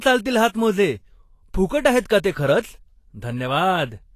चालतील हातमोजे. फुकट आहेत का ते खरंच? धन्यवाद!